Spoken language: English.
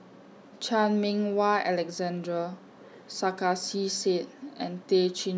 Chan Meng Wah Alexander Sarkasi Said and Tay Chin